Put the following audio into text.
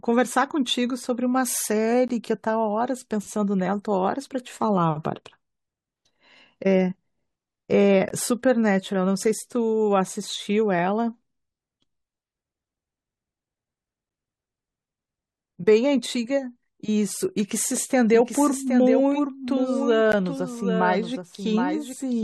conversar contigo sobre uma série que eu estava horas pensando nela. Tô horas para te falar, Bárbara. É, é Supernatural. Não sei se tu assistiu ela. Bem antiga, isso. E que se estendeu por muitos anos, assim, mais de quinze